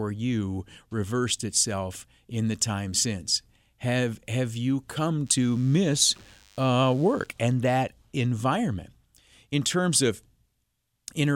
you reversed itself in the time since? Have have you come to miss uh, work and that environment in terms of